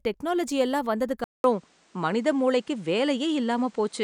Technology எல்லாம் வந்ததுக்கு அப்புறம் மனித மூளைக்கு வேலையே இல்லாம போச்சு.